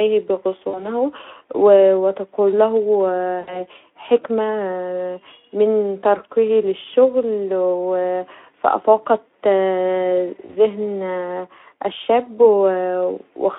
بغصونها و تقول له حكمه من تركه للشغل فا أفاقت تلك الشاب و